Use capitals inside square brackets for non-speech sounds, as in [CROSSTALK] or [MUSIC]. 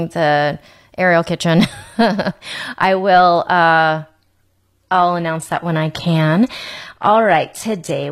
the aerial kitchen. [LAUGHS] I will. Uh, I'll announce that when I can. All right, today